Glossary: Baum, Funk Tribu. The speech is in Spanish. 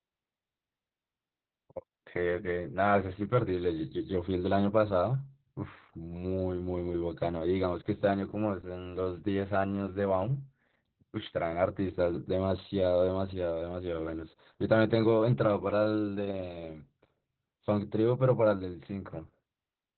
Ok, ok. Nada, ese es imperdible. Yo, yo, yo fui el del año pasado. Uf, muy, muy, muy bacano. Y digamos que este año, como es en los 10 años de Baum, ush, traen artistas demasiado, demasiado, demasiado buenos. Yo también tengo entrado para el de Funk Tribu, pero para el del cinco